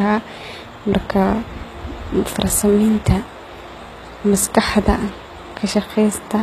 laha marka farsameynta maskaxda iyo kashaqeynta